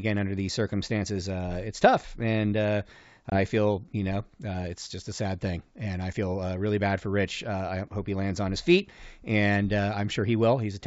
again, under these circumstances, uh, it's tough. And, uh, I feel, you know, uh, it's just a sad thing. And I feel uh, really bad for Rich. Uh, I hope he lands on his feet, and uh, I'm sure he will. He's a